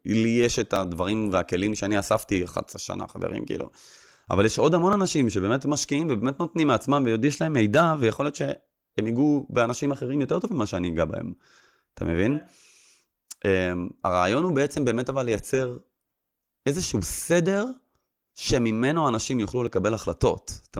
לי יש את הדברים והכלים שאני אספתי 11 שנה, חברים, כאילו. אבל יש עוד המון אנשים שבאמת משקיעים ובאמת נותנים מעצמם, ועוד יש להם מידע, ויכול להיות שהם ייגעו באנשים אחרים יותר טוב ממה שאני אגע בהם. אתה מבין? כן. אמ, הרעיון הוא בעצם באמת אבל לייצר איזשהו סדר שממנו אנשים יוכלו לקבל החלטות, אתה